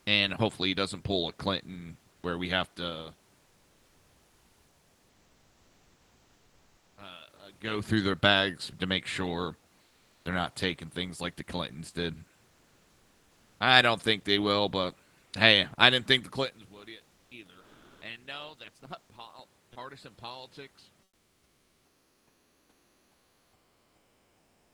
And hopefully, he doesn't pull a Clinton where we have to uh, uh, go through their bags to make sure they're not taking things like the Clintons did. I don't think they will, but hey, I didn't think the Clintons would either. And no, that's not Paul partisan politics. If you